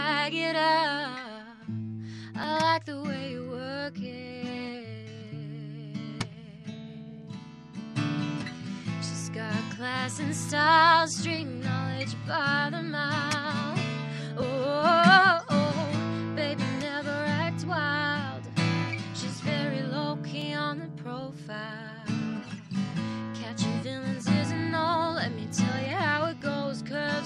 bag it up. I like the way you work it. She's got class and style, street knowledge by the mile.